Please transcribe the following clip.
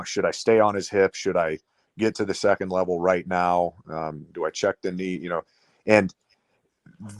should I stay on his hip? Should I get to the second level right now? Um, do I check the knee? You know, and